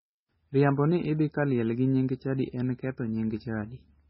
Riambo ni idhi kaliel gi nying chadi en ketho nying chadi.